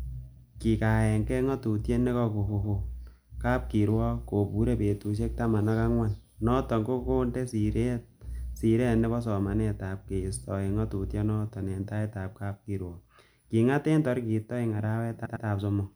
kikaenge ngatutiet nekokon kapkirwok, kobure betusiek taman ak angwan, noton kondo siret nebo sometab ab keistoen ngatutionoton en taitab kapkirwok,''kingat en tarigit oeng arawetab somok.